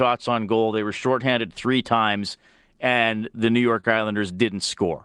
shots on goal. They were shorthanded three times, and the New York Islanders didn't score.